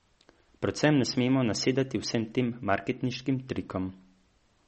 Predvsem ne smemo nasedati vsem tem marketinškim trikom.